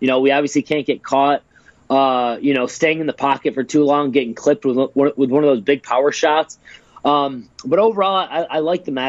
you know we obviously can't get caught. Uh, you know, staying in the pocket for too long, getting clipped with with one of those big power shots. Um, but overall, I, I, like the